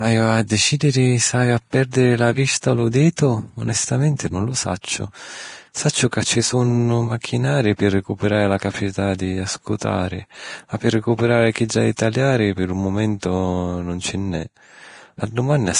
Haju a dicidiri s'haju a pèrdiri la vista o l'uditu? Onestamenti nun lu sacciu. Sacciu ca ci sunnu machinari pi ricuperari la capacità di ascutari, ma pi ricuperari chidda di taliari pi lu mumentu nun ci nn’è. La dumanna è